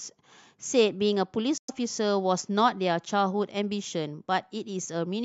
said being a police officer was not their childhood ambition but it is a